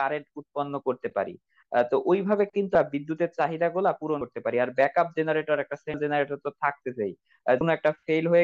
current উৎপন্ন করতে পারি আহ, তো ওইভাবে কিন্তু আমরা বিদ্যুতের চাহিদাগুলা পূরণ করতে পারি আর ব্যাকআপ জেনারেটর একটা সেন্ট্রাল জেনারেটর তো থাকতেছেই আহ, কোনো একটা ফেল হয়ে